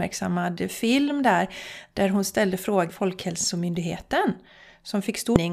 uppmärksammad film där, där hon ställde frågor Folkhälsomyndigheten som fick stor spridning